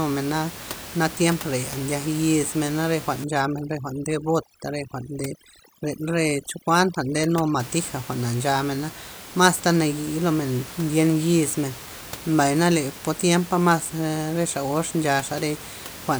numena na tiemp re'a ndyak yismen mbay na re jwa'n nchamen re jwa'n nde bota' re jwa'n nde len re chokuan ndenuma' tija jwa'na ncha mena masta nayi' lomen ndyen yismen, mbay le po tiempa mas re xa gox nchaxa re jwa'n